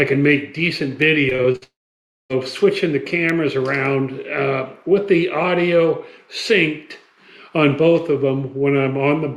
can make decent videos of switching the cameras around uh, with the audio synced on both of them when I'm on the